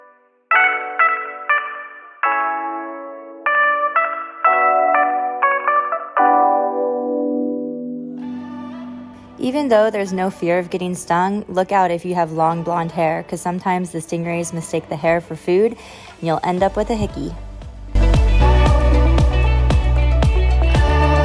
Even though there's no fear of getting stung, look out if you have long blonde hair, because sometimes the stingrays mistake the hair for food and you'll end up with a hickey.